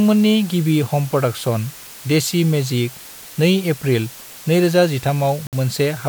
बिथांमोननि गिबि ह'म प्रोडाक्शन, देसी मैजिक, 2 एप्रिल 2013 आव मोनसे